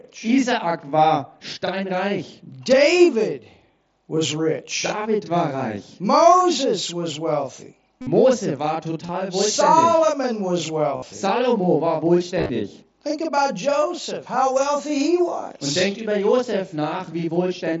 Isaak war steinreich. David was rich. David war reich. Moses was wealthy. Mose war total wohlständig. Solomon was wealthy. Salomo war wohlständig. Think about Joseph, how wealthy he was. Und denkt über Josef nach, wie wohlständig